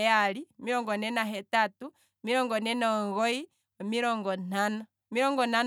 naheyali, omilongo ne nahetatu, omilongo ne nomugoyi, omilongo ntano, omilongo ntano